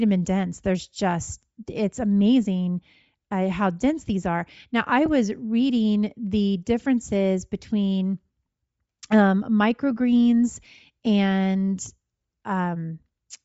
vitamin dense. There's just it's amazing uh, how dense these are. Now I was reading the differences between um, microgreens and um,